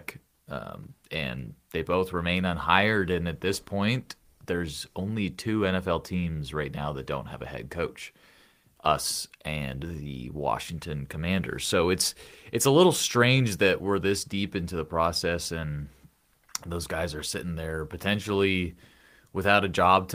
um, and they both remain unhired. And at this point, there's only two NFL teams right now that don't have a head coach us and the Washington Commanders. So it's it's a little strange that we're this deep into the process and those guys are sitting there potentially without a job